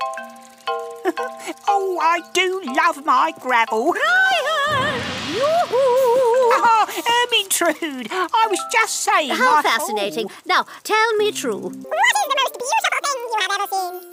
oh, I do love my gravel. Gertrude. I was just saying... How I... fascinating. Oh. Now, tell me true, what is the most beautiful thing you have ever seen?